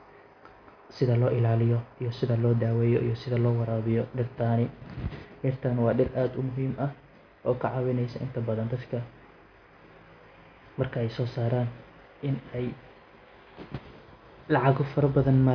sidhaa loo ilaliyo iyo sidha loodawiyo iyo sidhii loo warawiyo dirtani. Dirtan waa diir aad umihim aah oo kacawaniso intaa badhan daadka markay soo saaran in ay lacaqo farabadhan